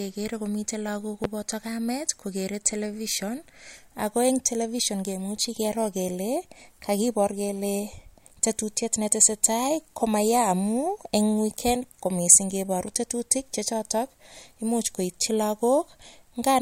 kekere komiten lokok koboto kamet kokere television ak ko en television kimuchi keroo kelee kokibor kelee tetutiet netesetai ko mayaa amun en weekend ko mising keboru tetutik choton imuch koityi lokok,